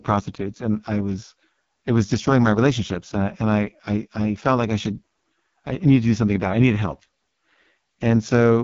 prostitutes, and I was it was destroying my relationships. Uh, and I, I I felt like I should I needed to do something about. it. I needed help, and so